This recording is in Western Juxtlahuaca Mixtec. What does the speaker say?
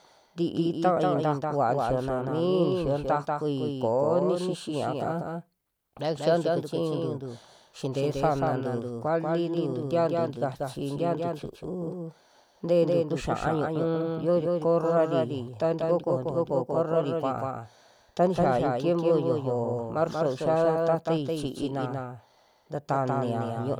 ti'i ta'ai ntaku vaa nixiyona, mii nixiyo ntakui koo nixixi ña'aka ta xiantu kachiñuntu xinte'e sanantu kualintu tiantu ntikachi, tiantu chu'ú, tentu kuxia'a ñu'u yo corra'ri ta tuku kojo, tuku kojo corra'ri kuaa, ta nixia i'i tiempo yojo marzo xiaa tatai chiina nta tania